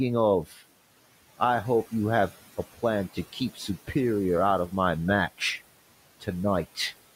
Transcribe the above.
of, I hope you have a plan to keep Superior out of my match tonight.